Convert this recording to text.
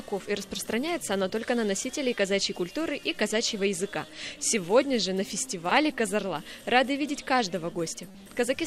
казаков, и распространяется оно только на носителей казачьей культуры и казачьего языка. Сегодня же на фестивале Казарла рады видеть каждого гостя. Казаки